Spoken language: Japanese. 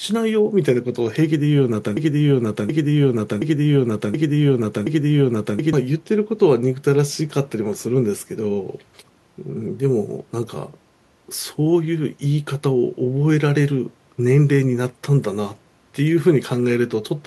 しないよ、みたいなことを平気で言うようになったんあ言ってることは憎たらしかったりもするんですけど、うん、でもなんか、そういう言い方を覚えられる年齢になったんだなっていうふうに考えると、ちょっ